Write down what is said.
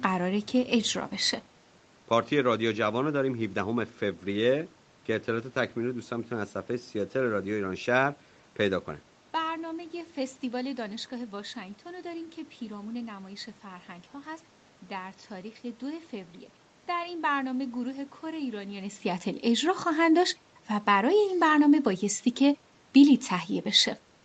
قراره که اجرا بشه پارتی رادیو جوان رو داریم 17 فوریه که اطلاعات تکمیلی دوستان میتونن از صفحه سیاتل رادیو ایران شهر پیدا کنن برنامه فستیوال دانشگاه واشنگتن رو داریم که پیرامون نمایش فرهنگ ها هست در تاریخ 2 فوریه در این برنامه گروه کر ایرانیان سیاتل اجرا خواهند داشت و برای این برنامه بایستی که بیلی تهیه بشه